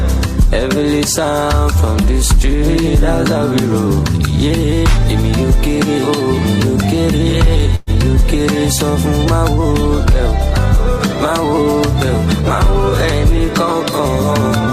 Heavily sound from the street, that's how we roll, yeah. Give me you get it, oh, you get it, you get it, so from my world, my world, my world, it concon.